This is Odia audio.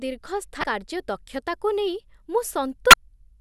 ଦୀର୍ଘସ୍ଥାୟୀ କାର୍ଯ୍ୟଦକ୍ଷତାକୁ ନେଇ ମୁଁ ସନ୍ତୁଷ୍ଟ।